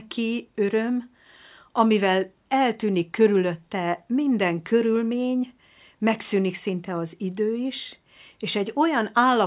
gyermeki öröm, amivel eltűnik körülötte minden körülmény, megszűnik szinte az idő is, és egy olyan